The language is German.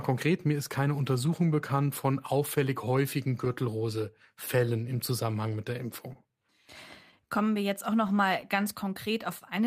konkret, mir ist keine Untersuchung bekannt von auffällig häufigen Gürtelrose-Fällen im Zusammenhang mit der Impfung. Kommen wir jetzt auch nochmal ganz konkret auf eine